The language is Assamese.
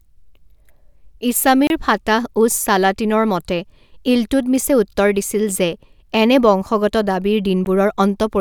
ইছামিৰ ফাতাহ উচ সালাতিনৰ মতে ইলটুটমিছে উত্তৰ দিছিল যে এনে বংশগত দাবীৰ দিনবোৰৰ অন্ত